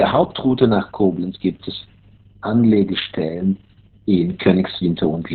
Hauptroute nach Koblenz gibt es Anlegestellen in Königswinter und